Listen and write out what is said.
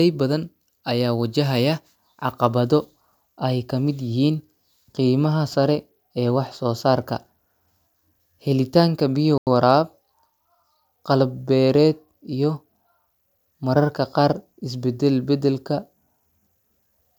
badan ayaa wajahaya caqabado ay ka mid yihiin qiimaha sare ee wax-soo-saarka, helitaanka biyo waraab, qalab beereed iyo mararka qaar isbedelbedelka